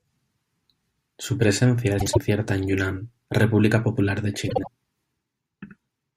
Su presencia es incierta en Yunnan, República Popular de China.